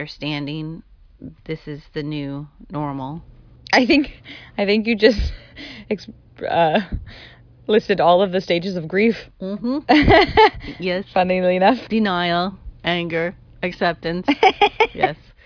understanding this is the new normal. I think I think you just uh, listed all of the stages of grief. Mm-hmm. yes. Funnily enough, denial, anger, acceptance. yes.